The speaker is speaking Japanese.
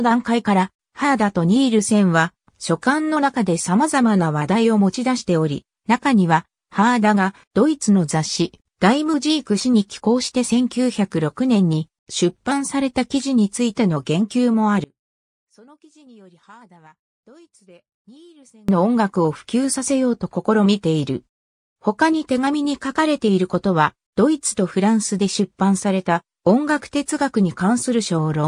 段階から、ハーダとニールセンは書簡の中で様々な話題を持ち出しており、中には、ハーダがドイツの雑誌、ダイムジーク氏に寄稿して1906年に出版された記事についての言及もある。その記事によりハーダは、ドイツでニールセンの音楽を普及させようと試みている。他に手紙に書かれていることは、ドイツとフランスで出版された音楽哲学に関する小論、